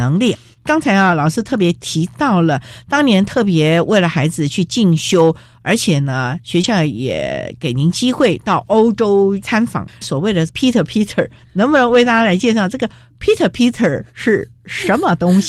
能力。刚才啊，老师特别提到了当年特别为了孩子去进修，而且呢，学校也给您机会到欧洲参访。所谓的 Peter Peter，能不能为大家来介绍这个 Peter Peter 是什么东